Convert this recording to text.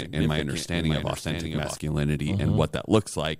significant in my understanding of authentic masculinity mm-hmm. and what that looks like